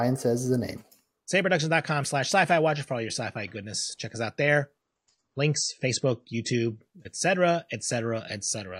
Bryan says is the name. SayItProductions.com slash sci-fi watcher for all your sci-fi goodness. Check us out there. Links, Facebook, YouTube, etc., etc., etc.